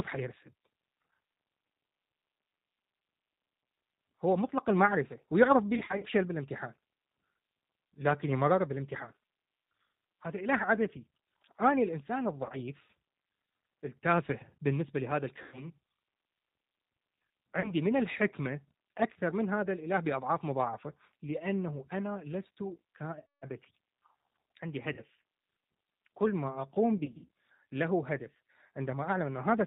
حيرسب هو مطلق المعرفة ويعرف به حيفشل بالامتحان لكن يمرر بالامتحان هذا إله عبثي أنا الانسان الضعيف التافه بالنسبه لهذا الكون عندي من الحكمه اكثر من هذا الاله باضعاف مضاعفه لانه انا لست كائن عبثي عندي هدف كل ما اقوم به له هدف عندما اعلم ان هذا